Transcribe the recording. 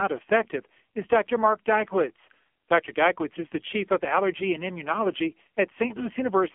effective is Dr. Mark Dykewicz. Dr. Dykewicz is the chief of allergy and immunology at St. Louis University